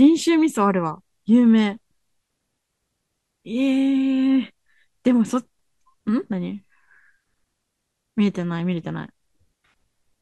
信州味噌あるわ。有名。えー。でもそ、ん何見えてない、見れてない。